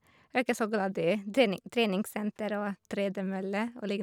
Er ikke så glad i trening treningssenter og tredemølle og